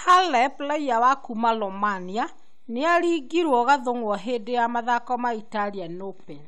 Halep, raiya wa kuuma Romania, nĩ aringirwo gathũng'wa . Hĩndĩ ya mathako ma Italian Open.